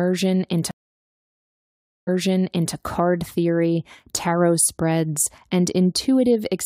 immersion into card theory, tarot spreads, and intuitive